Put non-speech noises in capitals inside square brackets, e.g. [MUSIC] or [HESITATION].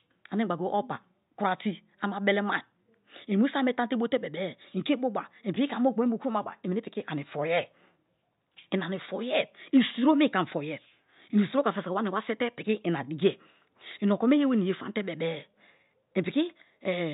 aneme gba goge-e o̠ pa kura tēē ama belemai i mu isam me tari te bete bebe-e i ke boba, i̠ piki ke ama ogbo me bro kuromaba, i me̠ni̠ pi̠ki̠ ani foiye i ani fo̠iye, isirō me i ke ani foiye i isirō ke ani ofiye saki wani wa sete piki ina dikiye i okome yeweni̠i̠ ye fam-te bebe-e i̠ piki [HESITATION]